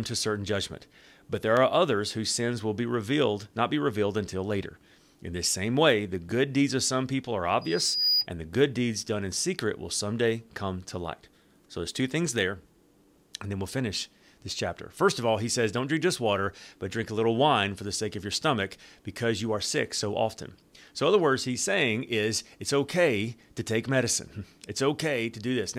to certain judgment. But there are others whose sins will be revealed, not be revealed until later. In this same way, the good deeds of some people are obvious, and the good deeds done in secret will someday come to light. So there's two things there, and then we'll finish this chapter. First of all, he says, Don't drink just water, but drink a little wine for the sake of your stomach, because you are sick so often. So, other words, he's saying is it's okay to take medicine. It's okay to do this.